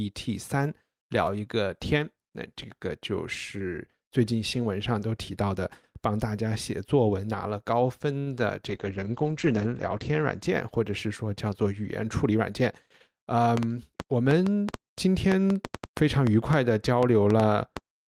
三聊一个天。那这个就是最近新闻上都提到的，帮大家写作文拿了高分的这个人工智能聊天软件，或者是说叫做语言处理软件。嗯，我们今天非常愉快的交流了